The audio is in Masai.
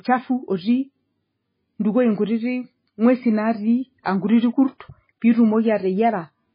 olchafu otii ntukuoi inkutitik ng'uesi natii ankutiti kurt pitumoki ateyiara